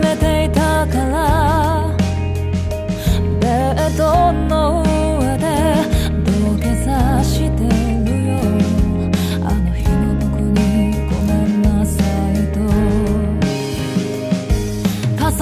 めていたから